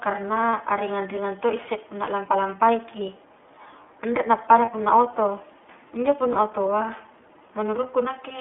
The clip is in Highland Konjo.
karna a ringan-ringan to isse punna lampa-lampaiki anre nappada punna oto, injo punna otoa menurutku nakke